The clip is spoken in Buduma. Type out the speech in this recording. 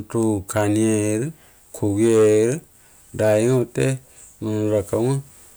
kani yayre, kusi yayro wate nu nədau kaw ngwə